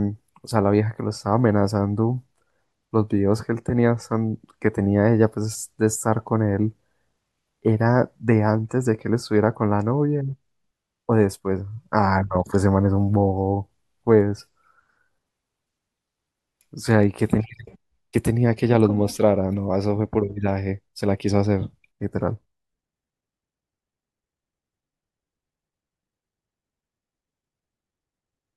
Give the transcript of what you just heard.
o sea, la vieja que lo estaba amenazando, los videos que él tenía, son- que tenía ella, pues de estar con él, era de antes de que él estuviera con la novia. O después, ah, no, pues ese man es un bobo, pues, o sea, ¿y qué, ten- qué tenía que ella los mostrara? No, eso fue por un viaje, se la quiso hacer, literal.